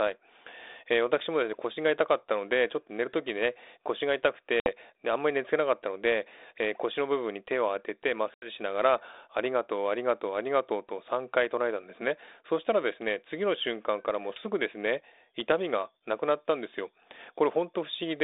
い、えー、私もですね腰が痛かったのでちょっと寝るときね腰が痛くてであんまり寝つけなかったので、えー、腰の部分に手を当ててマッサジしながらありがとうありがとうありがとうと3回唱えたんですねそしたらですね次の瞬間からもうすぐですね痛みがなくなったんですよ。これ本当不思議